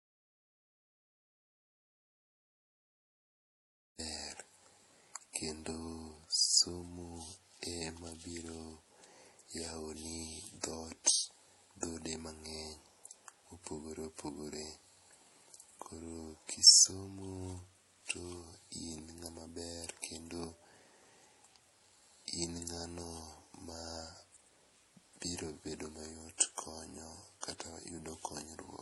maber. Kendo somo ema biro yawoni dhoot dhoudi mang'eny ma opogore opogore. Koro ka isomo to in ng'ama ber kendo in ng'ano ma biro bedo mayot konyo kata yudo konyruok.